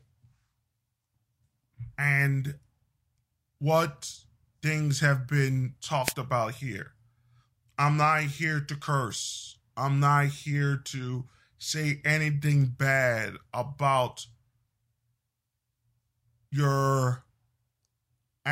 and what things have been talked about here. I'm not here to curse. I'm not here to say anything bad about your